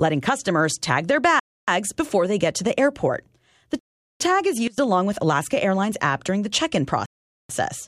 letting customers tag their bags before they get to the airport. The tag is used along with Alaska Airlines app during the check in process.